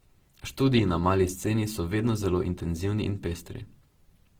Študiji na Mali sceni so vedno zelo intenzivni in pestri.